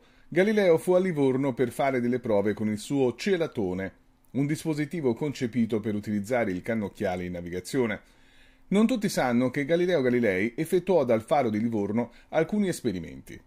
Galileo fu a Livorno per fare delle prove con il suo celatone, un dispositivo concepito per utilizzare il cannocchiale in navigazione non tutti sanno che Galileo Galilei effettuò dal faro di Livorno alcuni esperimenti.